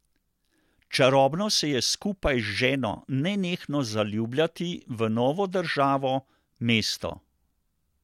Čarobno se je skupaj z ženo nenehno zaljubljati v novo državo, mesto.